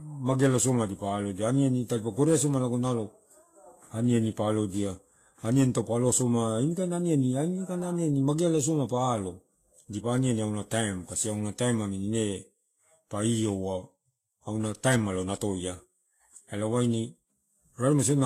mageala soma di[a aloedia, aniani tadipa gore a, soma lago nalo aniani pa alodia. Aniani taupe lo asoma ini kain aniani, inikain aniani mageala soma pa alo dipa aniani auna taim, kasi auna taim pa ioua aunataim molo natoia ela waini raremaisodina